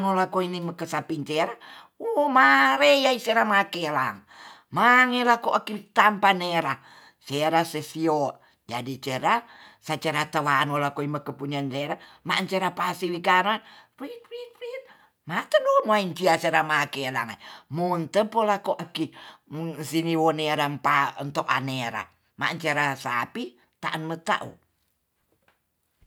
nolo koine mekesampin cer wuu maarei ei sera makelang mangela ko ki tampa nera sera sesio jadi cera sa cera tewan woloim bakepunya dera ma cera pasi wikana "kriut kruit kruit " martu muain kia serama kelame monto polako aki mung sini wone rampa n'to anerah mancera sapi te'en me ta'o